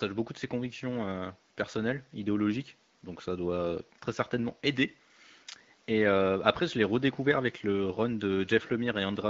beaucoup de ses convictions euh, personnelles, idéologiques, donc ça doit très certainement aider. Et après, je l'ai redécouvert avec le run de Jeff Lemire et Andra